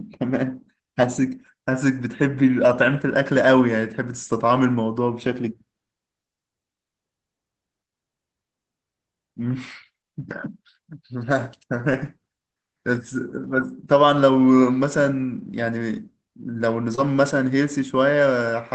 كمان حاسك حاسك بتحبي أطعمة الأكل قوي يعني تحبي تستطعمي الموضوع بشكل لا تمام بس بس طبعا لو مثلا يعني لو النظام مثلا هيلسي شوية